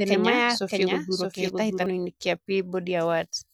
Thenema ya kenya"sofie"gũthuurwa kĩhĩtaĩtano-inĩ kĩa Peabody awards